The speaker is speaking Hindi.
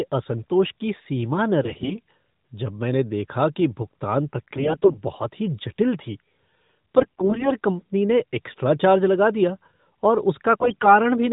असंतोष की सीमा न रही जब मैंने देखा कि भुगतान प्रक्रिया तो बहुत ही जटिल थी, पर कूरियर कंपनी ने एक्स्ट्रा चार्ज लगा दिया और उसका कोई कारण भी